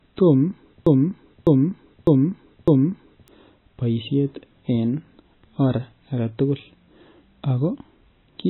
tom boisiet en or age tugul ako